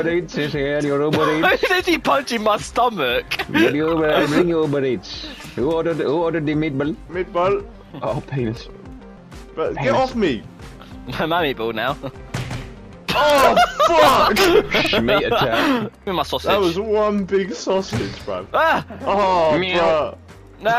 Eats is here, your Uber Eats. Why did he punch in my stomach? Your Uber, bring your Uber Eats. Who ordered, who ordered the meatball? Meatball. Oh, penis. But penis. get off me! I'm a meatball now. Oh fuck! Meat attack. Give me my sausage. That was one big sausage, bro. Ah! Oh, Meow. bro.